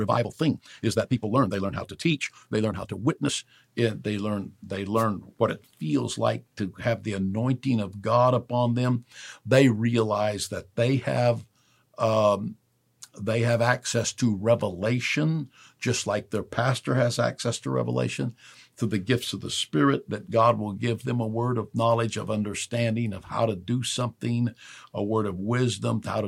revival thing is that people learn they learn how to teach they learn how to witness it, they learn they learn what it feels like to have the anointing of God upon them they realize that they have um, they have access to revelation just like their pastor has access to revelation through the gifts of the Spirit, that God will give them a word of knowledge, of understanding of how to do something, a word of wisdom, how to